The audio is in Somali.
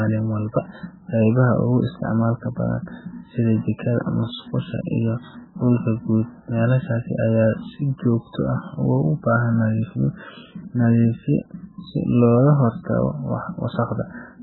maalin walba qaybaha ugu isticmaalka badan sida jikada, musqusha, iyo dhulka guud. Meelahaas ayaa si joogto ah u baahan in la nadiifiyo si looga hortago wasakhda,